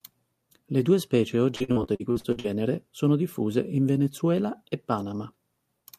Le due specie oggi note di questo genere sono diffuse in Venezuela e Panama.